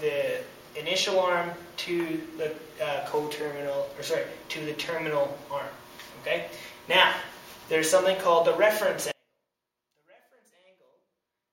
the initial arm to the uh, co-terminal, or sorry, to the terminal arm. Okay. Now, there's something called the reference